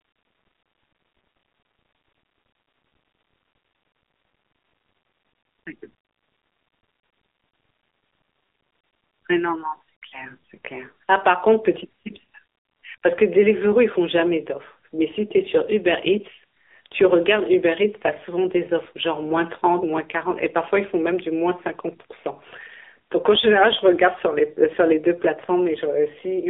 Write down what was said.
Mm. Mais non, non, c'est clair, c'est clair. Ah, par contre, petit tip, parce que Deliveroo, ils font jamais d'offres. Mais si tu es sur Uber Eats, tu regardes Uber Eats, tu as souvent des offres, genre moins 30 moins 40 et parfois ils font même du moins cinquante pour cent Donc en général, je regarde sur les, sur les deux plateformes, et genre, si